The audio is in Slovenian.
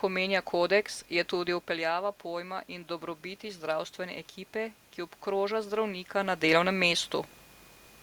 omenja kodeks, je tudi vpeljava pojma in dobrobiti zdravstvene ekipe, ki obkroža zdravnika na delovnem mestu.